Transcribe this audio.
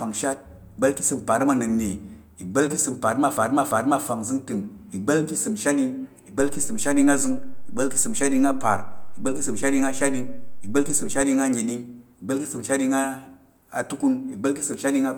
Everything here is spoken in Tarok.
afangshat, ìgbá̱l ka̱ ìsəm parəm anənna̱, ìgbá̱l ka̱ ìsəm parəm afangzəngtəng, ìgbá̱l ka̱ ìsəm shatɗing, ìgbá̱l ka̱ ìsəm shatɗing azəng, ìgbá̱l ka̱ ìsəm shatɗing apar, ìgbá̱l ka̱ ìsəm shatɗing ashaɗing, ìgbá̱l ka̱ ìsəm shatɗing annəɗing, ìgbá̱l ka̱ ìsəm shatɗing tukun, ìgbá̱l ka̱ ìsəm shatɗing